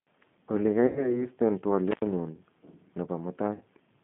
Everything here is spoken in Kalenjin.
olly gaigai isten twolyot nenyun nebo mutai